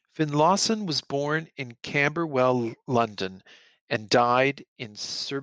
Finlason was born in Camberwell, London, and died in